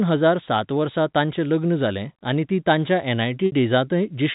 हजार सात वर्सा तांचें लग्न जालें आनी ती तांच्या एनआयटी डेजांतय